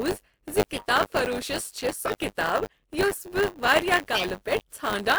ز کتاب فروشس چھےٚ سۄ کتاب یۄس بہٕ واریاہ کالہٕ پیٹھٕ ژھانڈان